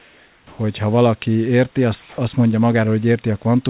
ha valaki érti, azt, azt mondja magáról, hogy érti a